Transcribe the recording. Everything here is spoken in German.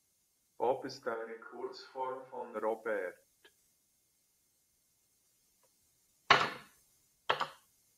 Bob ist eine Kurzform von Robert.